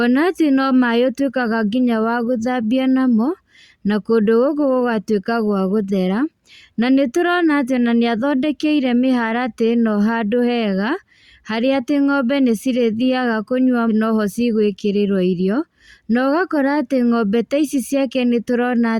kuona atĩ no maĩ ũtũĩkaga nginya wa gũthambia namo, na kũndũ gũkũ gũgatuĩka gwa gũthera, na nĩ turona atĩ ona nĩ athondekeire mĩharatĩ ĩno handũ hega, harĩa atĩ ng'ombe nĩ cirĩthiaga kũnywa noho cigũĩkĩrĩrwo irio, na ũgakora atĩ ng'ombe taici ciake nĩ turona